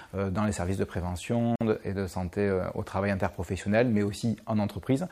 euh, dans les services de prévention et de santé euh, au travail interprofessionnel, mais aussi en entreprise,